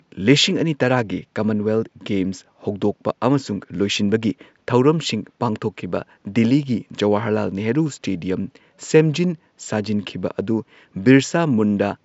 ꯂꯤꯁꯤꯡ ꯑꯅꯤ ꯇꯔꯥꯒꯤ ꯀꯃꯟꯋꯦꯜꯊ ꯒꯦꯝꯁ ꯍꯧꯗꯣꯛꯄ ꯑꯃꯁꯨꯡ ꯂꯣꯏꯁꯤꯟꯕꯒꯤ ꯊꯧꯔꯝꯁꯤꯡ ꯄꯥꯡꯊꯣꯛꯈꯤꯕ, ꯗꯤꯜꯂꯤꯒꯤ ꯖꯋꯥꯍꯔꯂꯥꯜ ꯅꯦꯍꯔꯨ ꯁ꯭ꯇꯦꯗꯤꯌꯝ ꯁꯦꯝꯖꯤꯟ ꯁꯥꯖꯤꯟꯈꯤꯕ ꯑꯗꯨ ꯕꯤꯔꯁꯥ ꯃꯨꯟꯗꯥ